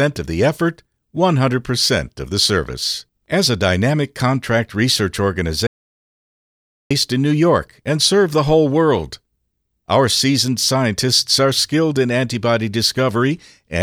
of the effort, 100% of the service. As a dynamic contract research organization, based in New York and serve the whole world. Our seasoned scientists are skilled in antibody discovery,